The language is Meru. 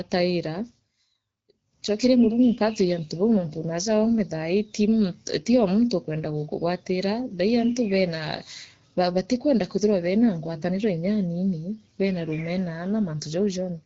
bakugwataire aa chokeria Murungu nkatho ii antu bau nontu naaja oome thaii ti ti omuntu ukweda gugugwatira thaii antu beenaa ba batikweda kwithirwa bena ngwataniro nyaanini beena rumena na mantu jau jonthe